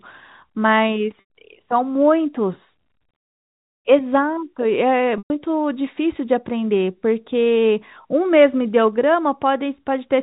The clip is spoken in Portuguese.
mas são muitos. Muito, e é muito difícil de aprender, porque um mesmo ideograma pode, pode ter,